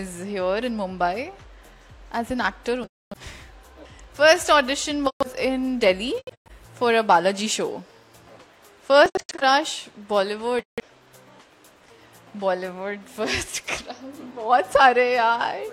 was here in Mumbai as an actor only. First audition was in Delhi for a Balaji show. First crush Bollywood. Bollywood first crush. What are they,